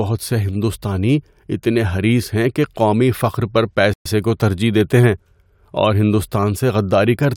بہت سے ہندوستانی اتنے حریص ہیں کہ قومی فخر پر پیسے کو ترجیح دیتے ہیں اور ہندوستان سے غداری کا